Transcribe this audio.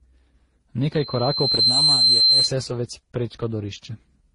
Nekaj korakov pred nama je esesovec prečkal dvorišče.